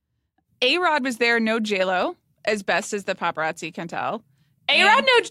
A Rod was there. No J Lo, as best as the paparazzi can tell. A Rod, no,